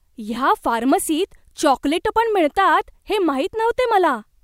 ह्या फार्मसीत चॉकलेटं पण मिळतात हे माहीत नव्हते मला!